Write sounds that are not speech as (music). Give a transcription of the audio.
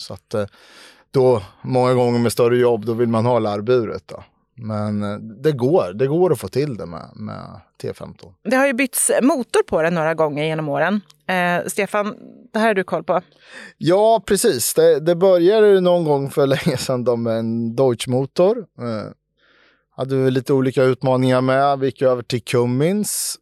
Så att, eh, då, många gånger med större jobb, då vill man ha larburet. Då. Men eh, det går, det går att få till det med, med T15. Det har ju bytts motor på den några gånger genom åren. Eh, Stefan, det här har du koll på? Ja, precis. Det, det började någon gång för (laughs) länge sedan med en Deutsch-motor. Eh, hade vi lite olika utmaningar med. Vi gick över till Cummins